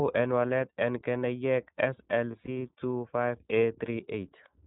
en walet en keneyeek SLC25A38.